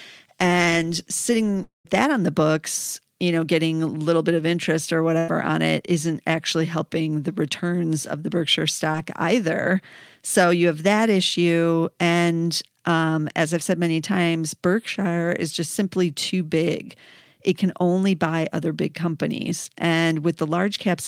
and sitting that on the books you know, getting a little bit of interest or whatever on it isn't actually helping the returns of the Berkshire stock either. So you have that issue. And um, as I've said many times, Berkshire is just simply too big. It can only buy other big companies. And with the large caps